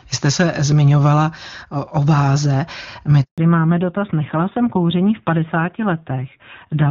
Vy jste se zmiňovala o váze. My tady máme dotaz. Nechala jsem kouření v 50 letech. Dala